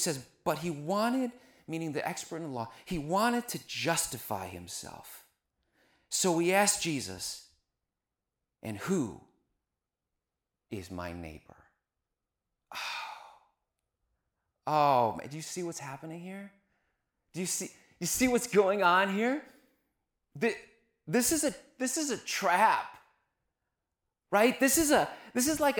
says, but he wanted, meaning the expert in the law, he wanted to justify himself. So he asked Jesus, and who is my neighbor? Oh, man, do you see what's happening here? Do you see you see what's going on here? this is a this is a trap. Right? This is a this is like